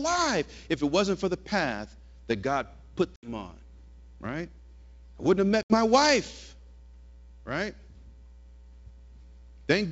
alive if it wasn't for the path that God put them on. Right? I wouldn't have met my wife. Right? Thank